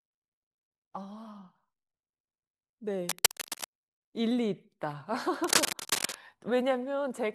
아, 네, 일리 있다. 왜냐면